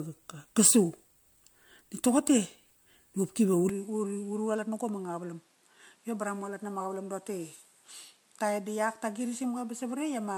qa qasu. Natk toqote diqopki i ve uri, uri, urualat na gom anga qavalam. Yo ba ra mualat nama qavalam. Yo ba ra mualat nama qavalam toqote i. Taedi yak, ta grisim ga ba savaretk ama